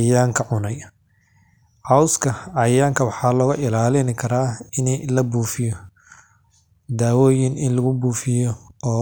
cayayanka cunay cowska cayayanka waxa loga ilalani kara in labuufiyo, dawoyin in lugu bufiyo oo